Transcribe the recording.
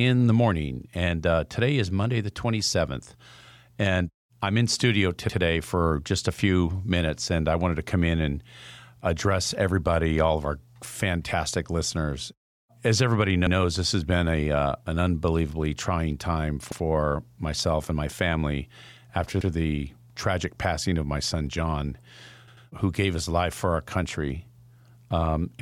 in the Morning. And uh, today is Monday, the 27th. And I'm in studio today for just a few minutes. And I wanted to come in and address everybody, all of our fantastic listeners. As everybody knows, this has been a, uh, an unbelievably trying time for myself and my family after the tragic passing of my son, John, who gave his life for our country um,